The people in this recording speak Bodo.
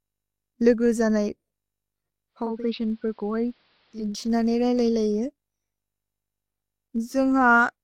लुगु ज नै पव्पेशेन् प्रए कुअ यु, दिन् तिन नै रैल यु। जिर्